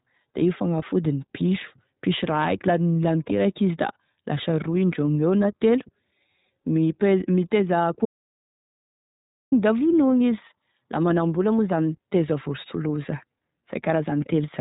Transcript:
da io fagnafodiny piso piso raiky laha niteraky izy da lasa roy indreo amigneo na telo, mipez- miteza akoho igny da vonogny izy, la manambola zany miteza vorontsoloza, izay karazany telo